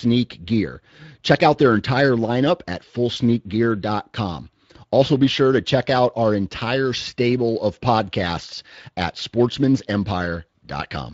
Sneak Gear. Check out their entire lineup at fullsneakgear.com. Also, be sure to check out our entire stable of podcasts at sportsmansempire.com.